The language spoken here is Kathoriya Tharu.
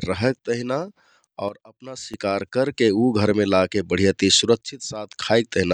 रहेक तहना और अपना शिकार करके उ घरमें लाके बढिया ति सुरक्षित साथ खाइक तेहना